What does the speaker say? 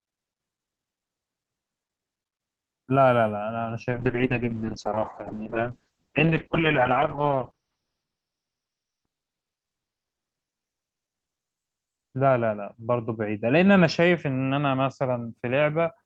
لا لا لا انا أنا شايف ده بعيدة جدا صراحة يعني فاهم لان كل الالعاب اه لا لا لا برضه بعيدة لأن أنا شايف إن أنا مثلا في لعبة